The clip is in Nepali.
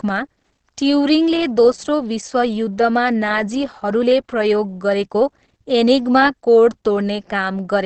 ट्युरिङले दोस्रो विश्वयुद्धमा नाजीहरूले प्रयोग गरेको एनिग्मा कोड तोड्ने काम